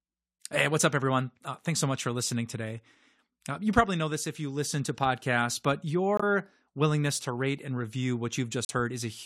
Hey, what's up, everyone? Uh, thanks so much for listening today. Uh, you probably know this if you listen to podcasts, but your willingness to rate and review what you've just heard is a